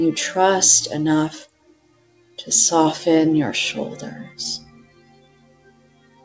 you trust enough to soften your shoulders?